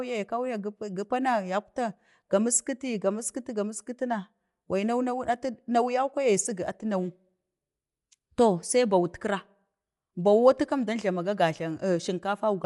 gəpana yakte ga nuskiti, ga muskiti ga muskiti na, waina na atu nawa yau kwaya ya sigi atu nawu, tu sai bawuutkira. Bawuu atu kay əmdan jlamaga tu gajlan, wa sinkafan